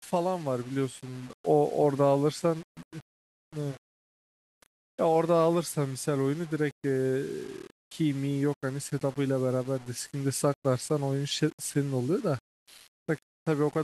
falan var biliyorsun. O orada alırsan ne? Ya orada alırsan misal oyunu direkt e, key mi yok hani setup'ıyla beraber diskinde saklarsan oyun şe- senin oluyor da. Tak, tabii o